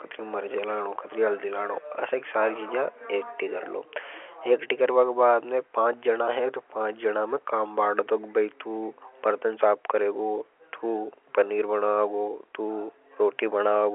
इकट्ठा करबा के बाद में पांच जना है। तो पांच जना में काम बाड़ तो गई तू परतन साप करेगो तू पनीर बनागो तू रोटी बनागो